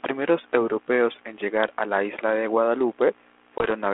primeros europeos en llegar a la isla de Guadalupe fueron